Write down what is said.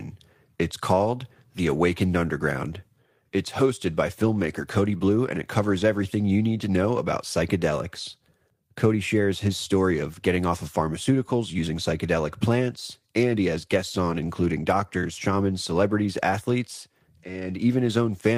It's called The Awakened Underground. It's hosted by filmmaker Cody Blue and it covers everything you need to know about psychedelics. Cody shares his story of getting off of pharmaceuticals using psychedelic plants, and he has guests on including doctors, shamans, celebrities, athletes, and even his own family